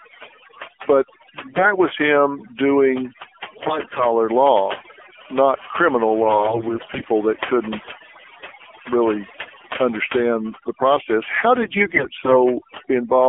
But that was him doing white collar law, not criminal law with people that couldn't really understand the process. How did you get so involved